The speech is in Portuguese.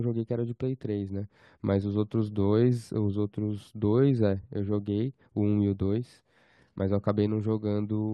joguei que era de Play 3, né? Mas os outros dois, os outros dois, é, eu joguei, o um e o 2. Mas eu acabei não jogando